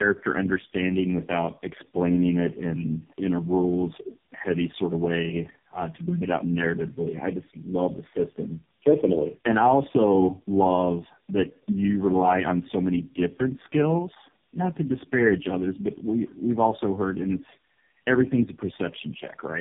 character understanding without explaining it in in a rules heavy sort of way, uh, to bring it out narratively. I just love the system. Definitely. And I also love that you rely on so many different skills. Not to disparage others, but we we've also heard and it's everything's a perception check, right?